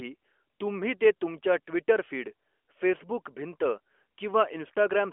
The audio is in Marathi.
तुम्ही ते तुमच्या ट्विटर फीड, फेसबुक भिंत किंवा इंस्टाग्राम